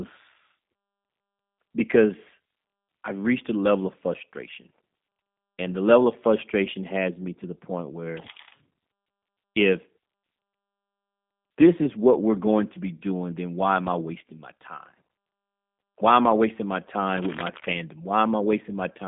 was because I've reached a level of frustration. And the level of frustration has me to the point where if this is what we're going to be doing, then why am I wasting my time? Why am I wasting my time with my fandom? Why am I wasting my